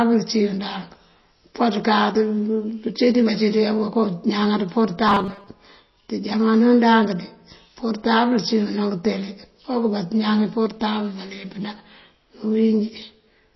cí yuŋ ndank upaţ káaţ pëcí ţí bací ţí abako naŋar portable. Ţí jamano ndank dí iportabël cí yuŋ ná ngëtele fok bañaŋan iportabël baleempëna ţí uwínjí.